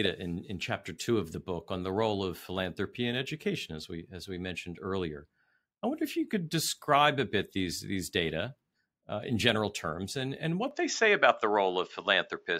in, in chapter two of the book on the role of philanthropy and education, as we as we mentioned earlier. I wonder if you could describe a bit these these data uh, in general terms and and what they say about the role of philanthropists